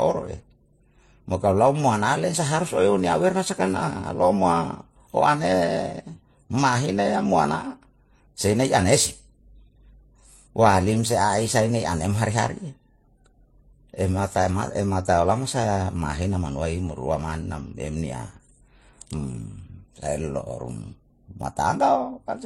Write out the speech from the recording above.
usaoe, mo kalu lau mo anale saharus oluniya werna sakana alo'o ma o ane mahina yammuana, seina ei anesi, walim se aisa ineim hari hari, ei mata elamo saiya mahena manuwai mo rua mannam lei niya, lai lo'o mata mo kan